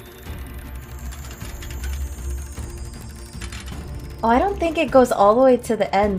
Oh, I don't think it goes all the way to the end